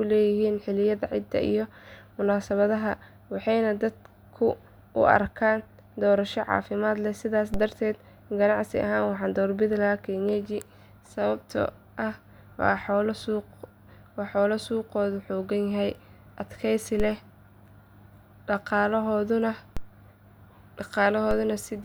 leeyihiin xilliyada ciidaha iyo munaasabadaha waxayna dadku u arkaan doorasho caafimaad leh. Sidaas darteed ganacsi ahaan waxaan doorbidi lahaa kienyeji sababtoo ah waa xoolo suuqkoodu xoogan yahay, adkaysi leh, dhaqaalahooduna si